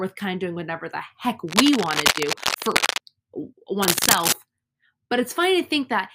with kind of doing whatever the heck we want to do for oneself. But it's funny to think that